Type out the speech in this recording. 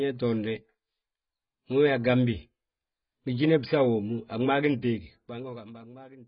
ñe tooni de, ndu yaa Gambi, ngi Jine bisaw wommu a gmaa gí ntéegi, a gamaa gi